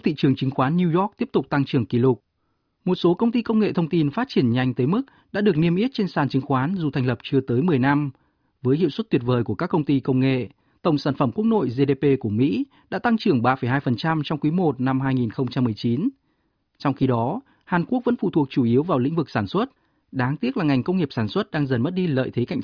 thị trường chứng khoán New York tiếp tục tăng trưởng kỷ lục. Một số công ty công nghệ thông tin phát triển nhanh tới mức đã được niêm yết trên sàn chứng khoán dù thành lập chưa tới 10 năm. Với hiệu suất tuyệt vời của các công ty công nghệ, tổng sản phẩm quốc nội GDP của Mỹ đã tăng trưởng 3,2% trong quý 1 năm 2019. Trong khi đó, Hàn Quốc vẫn phụ thuộc chủ yếu vào lĩnh vực sản xuất. Đáng tiếc là ngành công nghiệp sản xuất đang dần mất đi lợi thế cạnh